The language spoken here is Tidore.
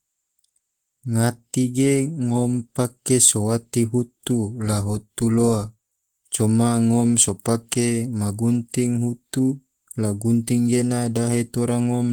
Ngatti ge ngom pake sowate hutu la hutu loa, coma ngom so pake ma gunting hutu la gunting gena dahe tora ngom